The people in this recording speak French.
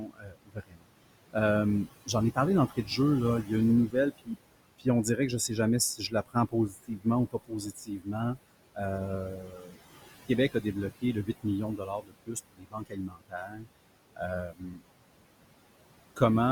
euh, vraiment. Euh, j'en ai parlé d'entrée de jeu, là. Il y a une nouvelle, puis. Puis on dirait que je ne sais jamais si je la prends positivement ou pas positivement. Euh, Québec a débloqué le 8 millions de dollars de plus pour les banques alimentaires. comment